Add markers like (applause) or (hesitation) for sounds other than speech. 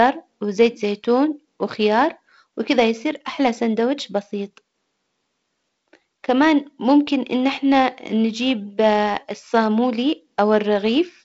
وزيت زيتون وخيار، وكذا يصير أحلى سندوتش بسيط، كمان ممكن إن إحنا نجيب (hesitation) الصامولي أو الرغيف